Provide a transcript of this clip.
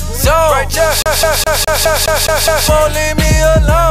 zone. She won't leave me alone.